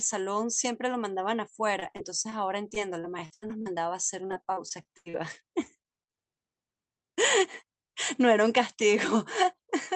salón siempre lo mandaban afuera. Entonces ahora entiendo, la maestra nos mandaba a hacer una pausa activa, no era un castigo.